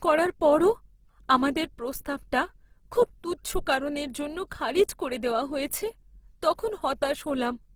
করার পরও আমাদের প্রস্তাবটা খুব তুচ্ছ কারণের জন্য খারিজ করে দেওয়া হয়েছে তখন হতাশ হলাম।